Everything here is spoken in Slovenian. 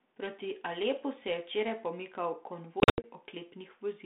Proti Alepu se je včeraj pomikal konvoj oklepnih vozil.